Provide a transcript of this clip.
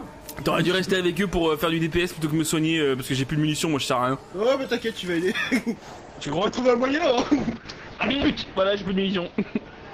T'aurais dû rester avec eux pour euh, faire du DPS plutôt que me soigner euh, parce que j'ai plus de munitions, moi je sers rien. Oh mais t'inquiète, tu vas aider Tu crois T'as trouvé un moyen hein Ah pute Voilà, j'ai plus de munitions